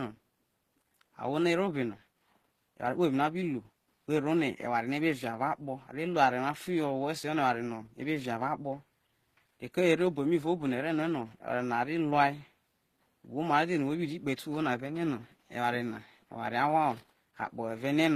no ahwo no ero obe na eware kpo bi no abi hi yo eware no ebe via evao akpo, are luo eware na fiho woho e̱si no ebe via evao akpo. Reko̱ ero obo mi ro obo ne are lua weno obi ri ekpeti uwo no ri a evane we re rie ino eware na eware awo akpo are rie